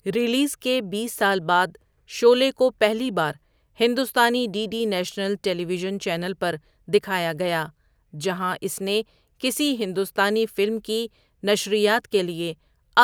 release کے بیس سال بعد شعلے کو پہلی بار ہندوستانی D D national television channel پر دکھایا گیا، جہاں اس نے کسی ہندوستانی فلم کی نشریات کے لیے